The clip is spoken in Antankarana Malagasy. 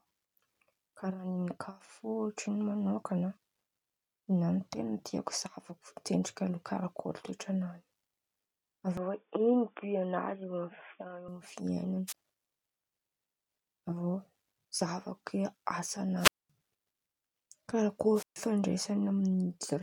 karàha ninakà fo ôhatra manôkan̈a, nina ten̈a tiako zahavako fo ankendriky aloha karakôry toetran̈any, avy eo ino bionazy eo amy fiainan̈a, avy eo zahako oe asanany, karakôry fifandraisan̈y amy